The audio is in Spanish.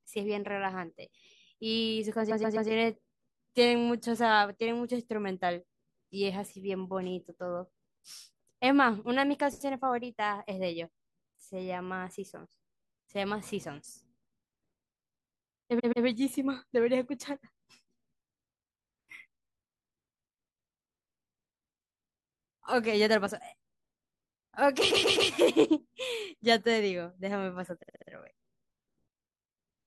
sí es bien relajante. Y sus canciones tienen mucho, o sea, tienen mucho instrumental. Y es así bien bonito todo. Es más, una de mis canciones favoritas es de ellos. Se llama Seasons. Se llama Seasons. Es bellísima, deberías escucharla. Ok, ya te lo paso. Ok, ya te digo, déjame pasar otra vez.